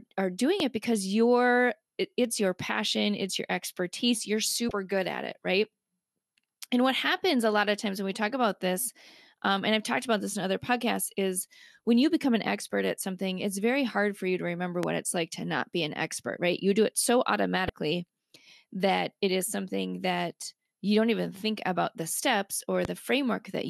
are doing it because you're it's your passion, it's your expertise. You're super good at it, right? And what happens a lot of times when we talk about this, um, and I've talked about this in other podcasts, is when you become an expert at something, it's very hard for you to remember what it's like to not be an expert, right? You do it so automatically that it is something that you don't even think about the steps or the framework that